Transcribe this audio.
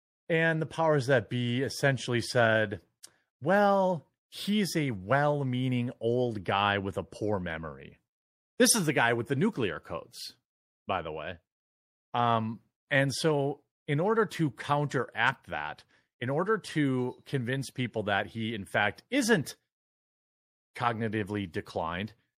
And the powers that be essentially said, well, he's a well meaning old guy with a poor memory. This is the guy with the nuclear codes, by the way. Um, and so, in order to counteract that, in order to convince people that he, in fact, isn't cognitively declined,